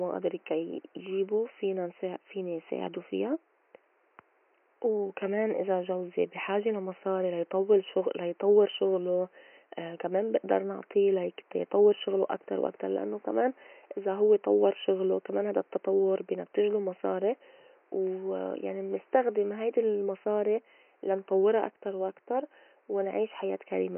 ما آدر يكاي يجيبو فينا نساع- فيني ساعدو فيا، وكمان إذا جوزي بي حاجة لا مصاري لا يطوّل- شغله- لا يطوّر شغله كمان بئدر نعطي ليك لا يطوّر شغله أكتر وأكتر لأنّو كمان إذا هوّ طوّر شغله كمان هيدا التطوّر بينتّجلو مصاري و يعني منستخدم هيدي المصاري لنطوّرا أكتر وأكتر ونعيش حياة كريمة